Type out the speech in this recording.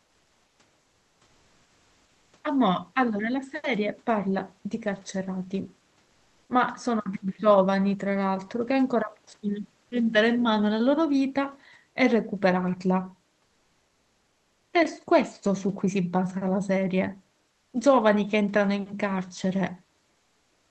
Ah, ma allora la serie parla di carcerati, ma sono più giovani, tra l'altro, che ancora possono prendere in mano la loro vita e recuperarla. Ed è questo su cui si basa la serie. Giovani che entrano in carcere